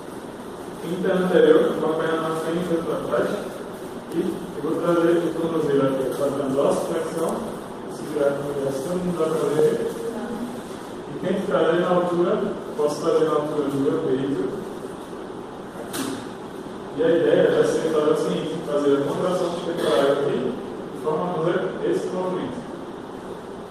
quinta anterior, vou apanhar umas 100 mil para trás e eu vou trazer o tornozelo aqui, fazendo nossa flexão, segurar com o braço, não dá para ver. E tem que trazer na altura, posso trazer na altura do meu peito. Aqui. E a ideia vai ser fazer o seguinte, fazer a contração espectral aqui, de forma a fazer esse movimento.